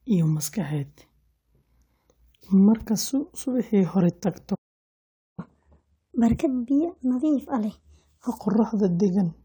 iyo maskaxeed; markaad subaxii hore tagto barkad biyaha nadiifka ah leh, oo qorraxda deggan